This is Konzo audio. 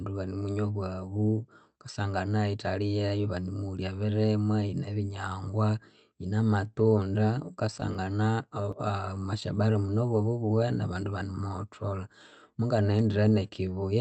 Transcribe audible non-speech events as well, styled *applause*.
banimunywa obwabu, wukasangana ehitali hyehyu banemuwulya ebirimwa yinebinyangwa, yine amatunda, wukasangana *hesitation* omwasyabara mune obwabu obuwene abandu ibanemuhotholha. Munganaghendire ne Kibughe